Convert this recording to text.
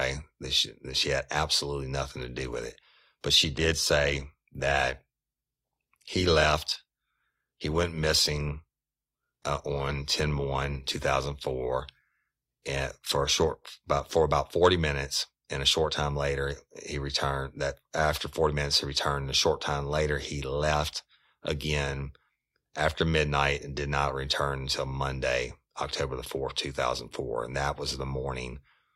this she, she had absolutely nothing to do with it. But she did say that he left, he went missing uh, on 10 1, 2004, and for a short, about, for about 40 minutes. And a short time later, he returned that after 40 minutes, he returned. And a short time later, he left again after midnight and did not return until Monday, October the 4th, 2004. And that was the morning